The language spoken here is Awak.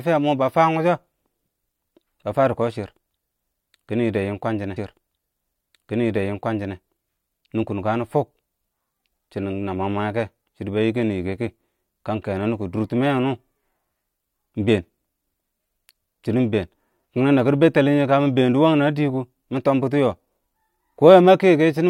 fɪyə mɔ bəə fəən təshɔ? shɪ bə fədɔ kɔ shɪrr, kɪnɪ yɪdɛ yɪɪn kwən shʊnɛ, nɪ kʊʊn ɪng kə nɪ fʊk, shɪnɪ nə məngɛ-məngɛ kɛ, shɪdɔ bə yɪkɛnɪ-yɪkɛ kɛ, kə ɪng kə nɔnɪ kɔ dʊrtɪmɛ wʊnʊ ɪng bɛɛn, shɪɪ ɪng been kɔyə yə mə kɛkɛ shɪnɪng fɪlɪn wəs kɪngnɛ nəkɪr bɛtɛlɪ shɪ kə mɪ bɛɛn dɪ wəngkʊ ə dɪ kʊ, mɪ tɔm bʊtʊ wɔɔ, kɔmə yə yə mə kɛ shɪnɪng